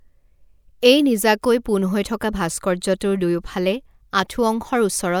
এই নিজাকৈ পোন হৈ থকা ভাস্কৰ্যটোৰ দুয়োফালে আঁঠু অংশৰ ওচৰত